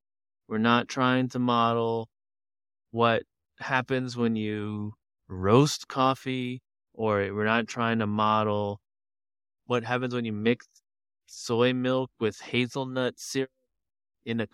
We're not trying to model what happens when you roast coffee, or we're not trying to model what happens when you mix soy milk with hazelnut syrup in a